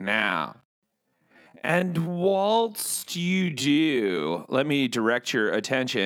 now. And whilst you do, let me direct your attention